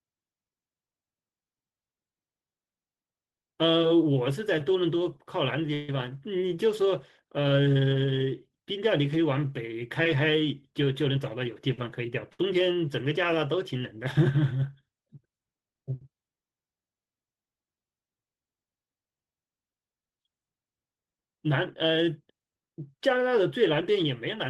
呃，我是在多伦多靠南的地方，你就说呃冰钓你可以往北开开就就能找到有地方可以钓，冬天整个加拿大都挺冷的。南呃，加拿大的最南边也没南